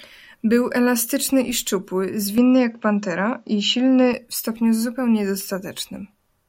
"Był elastyczny i szczupły, zwinny jak pantera, i silny w stopniu zupełnie dostatecznym."